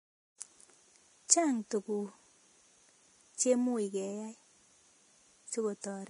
Chang tuguk che kimuch keyai sikotoret